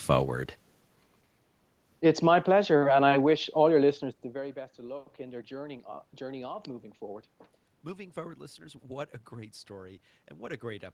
forward. It's my pleasure, and I wish all your listeners the very best of luck in their journey, uh, journey of moving forward. Moving forward, listeners, what a great story and what a great